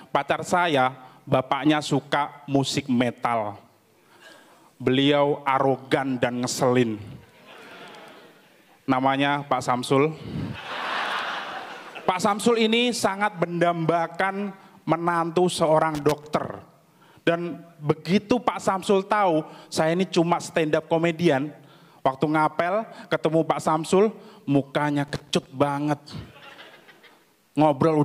pacar saya, bapaknya suka musik metal. Beliau arogan dan ngeselin. Namanya Pak Samsul. Pak Samsul ini sangat mendambakan menantu seorang dokter. Dan begitu Pak Samsul tahu saya ini cuma stand up komedian, Waktu ngapel, ketemu Pak Samsul, mukanya kecut banget. Ngobrol